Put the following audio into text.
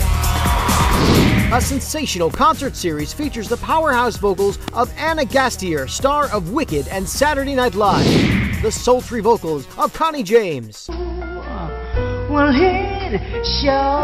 A sensational concert series features the powerhouse vocals of Ana Gasteyer, star of Wicked and Saturday Night Live. The sultry vocals of Connie James. Well, and